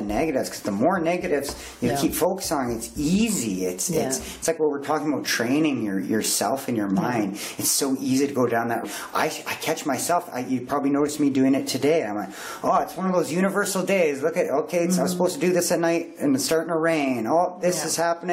negatives. Because the more negatives you yeah. keep focusing on, it's easy. It's yeah. it's it's like what we're talking about training your yourself and your mind. It's so easy to go down that I, I catch myself. I, you probably noticed me doing it today. I'm like, oh, it's one of those universal days. Look at okay, mm-hmm. I was mm-hmm. supposed to do this at night and it's starting to rain. Oh, this yeah. is happening